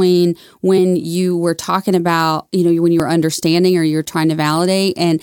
between when you were talking about, you know, when you were understanding or you're trying to validate and